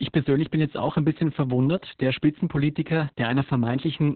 Ich persönlich bin jetzt auch ein bisschen verwundert, der Spitzenpolitiker, der einer vermeintlichen